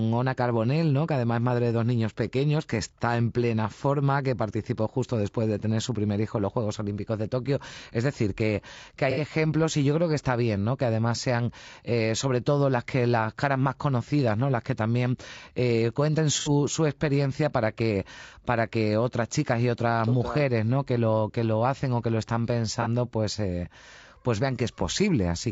Ona Carbonell, ¿no? que además es madre de dos niños pequeños, que está en plena forma, que participó justo después de tener su primer hijo en los Juegos Olímpicos de Tokio. Es decir, que, que hay ejemplos y yo creo que está bien, ¿no? que además sean eh, sobre todo las, que, las caras más conocidas, ¿no? las que también eh, cuenten su, su experiencia para que, para que otras chicas y otras mujeres ¿no? que, lo, que lo hacen o que lo están pensando, pues, eh, pues vean que es posible. Así